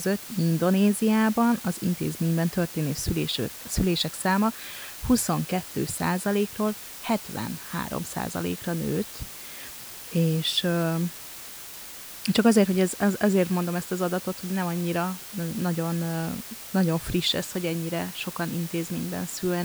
között Indonéziában az intézményben történő szülések, szülések száma 22%-ról 73%-ra nőtt, és csak azért, hogy ez, az, azért mondom ezt az adatot, hogy nem annyira nagyon, nagyon friss ez, hogy ennyire sokan intézményben szülnek.